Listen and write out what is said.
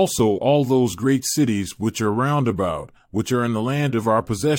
also all those great cities which are round about, which are in the land of our possession,